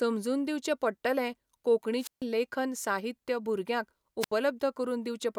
समजून दिवचे पडटलें कोंकणीचे लेखन साहित्य भुरग्यांक उपलब्द करून दिवचें